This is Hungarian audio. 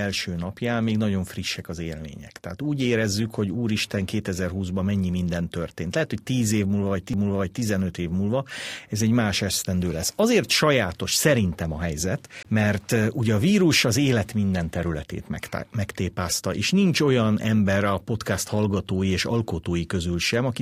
első napján még nagyon frissek az élmények. Tehát úgy érezzük, hogy úristen 2020-ban mennyi minden történt. Lehet, hogy 10 év múlva vagy 15 év múlva ez egy más esztendő lesz. Azért sajátos szerintem a helyzet, mert ugye a vírus az élet minden területét megtépázta, és nincs olyan ember a podcast hallgatói és alkotói közül sem, akit